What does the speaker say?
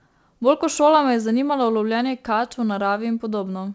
Bolj ko šola me je zanimalo lovljenje kač v naravi in podobno.